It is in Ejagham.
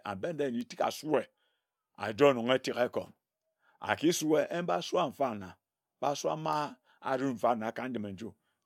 and Bendeghe nyi tik asuye aji ononge tek akor aki sue embasva mfana basua ama aru mfana ka njimi nju